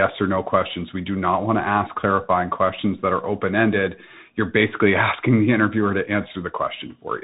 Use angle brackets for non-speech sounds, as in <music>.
yes or no questions. We do not want to ask clarifying questions that are open ended. You're basically <laughs> asking the interviewer to answer the question for